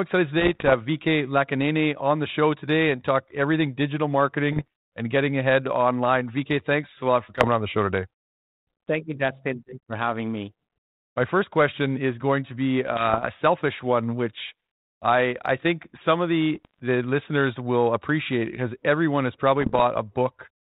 excited today to have VK Lakkineni on the show today and talk everything digital marketing and getting ahead online. VK, thanks a lot for coming on the show today. Thank you, Dustin, for having me. My first question is going to be uh, a selfish one, which I I think some of the the listeners will appreciate because everyone has probably bought a book